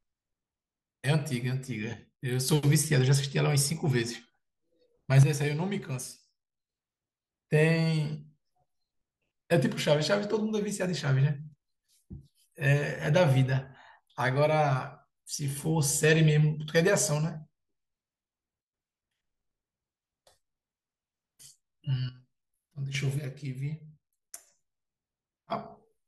É antiga, é antiga. Eu sou viciado, eu já assisti ela umas cinco vezes. Mas essa aí eu não me canso. Tem. É tipo Chaves, Chaves, todo mundo é viciado em Chaves, né? É, é da vida. Agora, se for série mesmo, porque é de ação, né? Então, deixa eu ver aqui, vi.